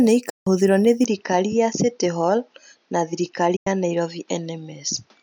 nĩ ikahũthĩrwo nĩ thirikari ya City Hall na thirikari ya Nairobi (NMS) .